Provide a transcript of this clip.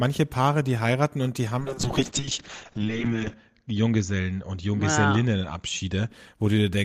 manche Paare, die heiraten und die haben dann so richtig lähme Junggesellen und Junggesellinnenabschiede, ja. wo du dir denkst,